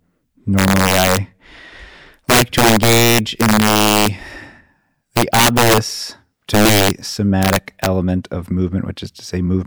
normally, I like to engage in the the obvious to me somatic element of movement, which is to say, movement